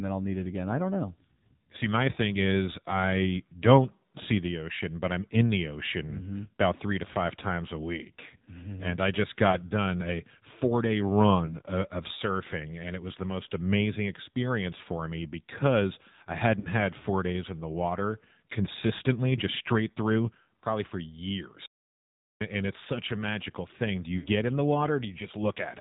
Then I'll need it again. I don't know. See, my thing is, I don't see the ocean, but I'm in the ocean mm-hmm. about three to five times a week. Mm-hmm. And I just got done a four day run of, of, surfing, and it was the most amazing experience for me because I hadn't had four days in the water consistently, just straight through, probably for years. And, and it's such a magical thing. Do you get in the water? do you just look at